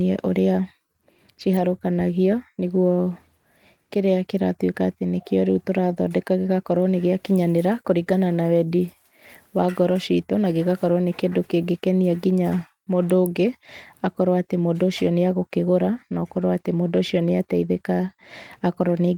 nĩ ũrĩa ciharũkanagio, nĩguo kĩrĩa kĩratuĩka atĩ nĩ kĩo rĩu tũrathondeka gĩgakorwo nĩ gĩakinyanĩra, kũringana na wendi wa ngoro ciitũ, na gĩgakorwo nĩ kĩndũ kĩngĩkenia nginya mũndũ ũngĩ, akorwo atĩ mũndũ ũcio nĩ agũkĩgũra, na ũkorwo atĩ mũndũ ũcio nĩ ateithĩka, akorwo nĩ